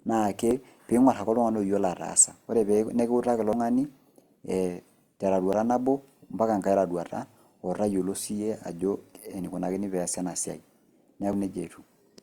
naake piing'orr ake oltung'ani oyiolo ataasa ore pee nekiutaki ilo tung'ani [ee] teroruata nabo mpaka ngai roruata otayiolo siyie ajo eneikunakini peeasi ena siai. Neaku neija etiu.